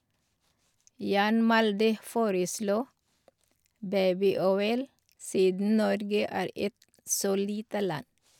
Jan Malde foreslo "Babyoil", siden Norge er et så lite land.